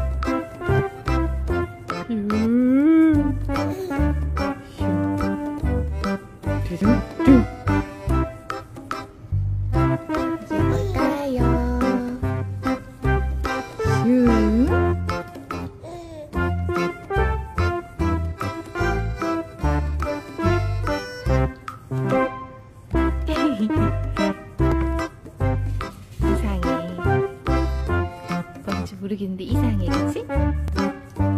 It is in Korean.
음. 모르겠는데 이상해 그치?